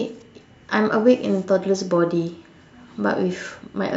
I'm awake in a toddler's body but with my